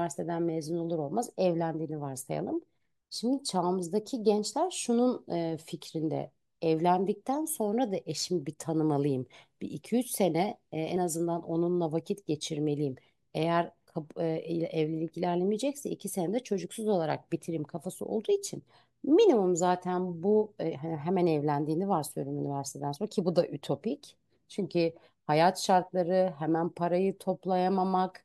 üniversiteden mezun olur olmaz evlendiğini varsayalım. Şimdi çağımızdaki gençler şunun e, fikrinde. Evlendikten sonra da eşimi bir tanımalıyım. Bir iki üç sene e, en azından onunla vakit geçirmeliyim. Eğer kap- e, evlilik ilerlemeyecekse iki sene de çocuksuz olarak bitireyim kafası olduğu için. Minimum zaten bu e, hani hemen evlendiğini varsayıyorum üniversiteden sonra ki bu da ütopik. Çünkü hayat şartları, hemen parayı toplayamamak.